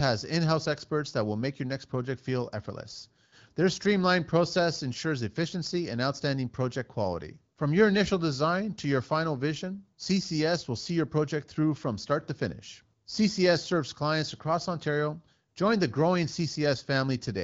has in house experts that will make your next project feel effortless. Their streamlined process ensures efficiency and outstanding project quality. From your initial design to your final vision, CCS will see your project through from start to finish. CCS serves clients across Ontario. Join the growing CCS family today.